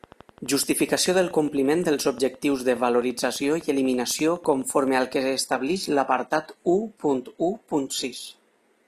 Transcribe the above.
Justificació del compliment dels objectius de valorització i eliminació conforme al que estableix l'apartat u punt u punt sis.